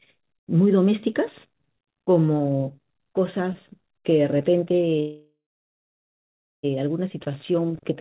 muy domésticas como cosas que de repente alguna situación que